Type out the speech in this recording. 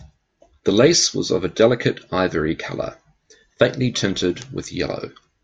The lace was of a delicate ivory color, faintly tinted with yellow.